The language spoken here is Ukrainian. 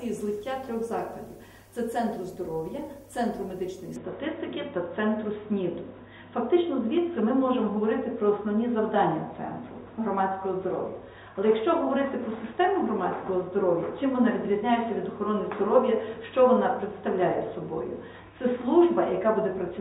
злиття трьох закладів: це центру здоров'я, центру медичної статистики та центру СНІДу. Фактично, звідси ми можемо говорити про основні завдання центру громадського здоров'я. Але якщо говорити про систему громадського здоров'я, чим вона відрізняється від охорони здоров'я, що вона представляє собою? Це служба, яка буде